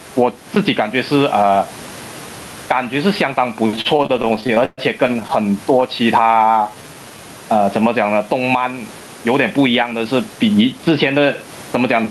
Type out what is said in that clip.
我自己感觉是呃感觉是相当不错的东西，而且跟很多其他呃怎么讲呢，动漫有点不一样的是，比以之前的怎么讲，